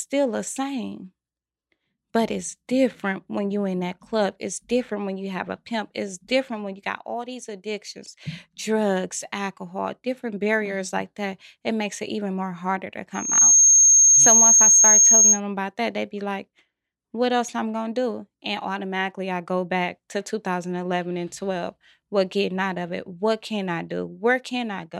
still the same, but it's different when you're in that club. It's different when you have a pimp. It's different when you got all these addictions, drugs, alcohol, different barriers mm-hmm. like that. It makes it even more harder to come out. Yeah. So once I start telling them about that, they'd be like, what else I'm gonna do? And automatically I go back to 2011 and 12 what getting out of it? What can I do? Where can I